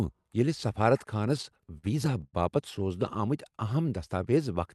ییٚلہ سفارت خانس ویزا باپتھ سوزنہٕ آمٕتہِ اہم دستاویز وقتس